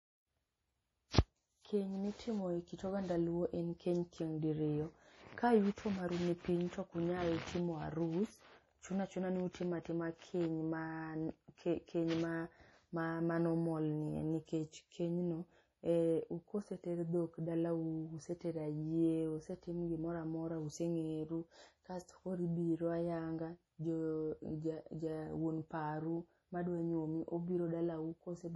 Kenya mitimo e kit oganda luo en keny tieng' diriyo, ka yuto maru nipiny to ok unyal timo arus, chuno achuna ni utimo atima keny ma normal ni nikech kenyno, koseter dhok dalau, usetero ayie, osetim gimora mora, useng'eru. Kasto koro ibiro ayanga, wuon paru madwa nyuomi, obiro dalawu. Kosebedo